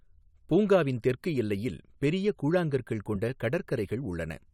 பூங்காவின் தெற்கு எல்லையில் பெரிய கூழாங்கற்கள் கொண்ட கடற்கரைகள் உள்ளன.